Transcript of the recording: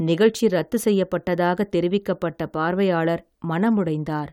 நிகழ்ச்சி ரத்து செய்யப்பட்டதாக தெரிவிக்கப்பட்ட பார்வையாளர் மனமுடைந்தார்.